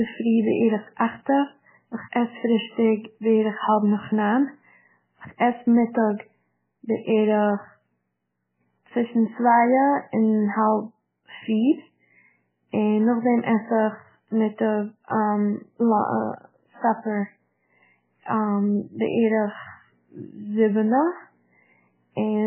צופרי בערך אכטע, איך עס פרישטיג בערך האלב נאך ניין, איך עס מיטאג בערך צווישן צווייא און האלב פיר, און נאכדעם עס איך מיטאג לאנ- סאפער בערך זיבנא, און